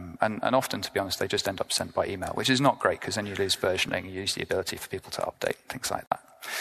and, and, often, to be honest, they just end up sent by email, which is not great because then you lose versioning, you lose the ability for people to update, things like that.